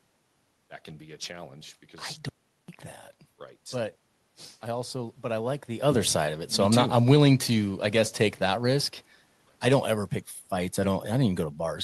that can be a challenge because I like that. Right. But I also but I like the other side of it. So Me I'm too. not I'm willing to I guess take that risk. I don't ever pick fights. I don't I don't even go to bars